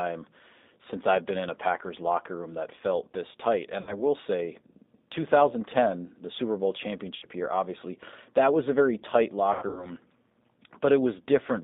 since I've been in a Packers locker room that felt this tight. And will say 2010, the Super Bowl championship year, obviously, that was a very tight locker room, but it was different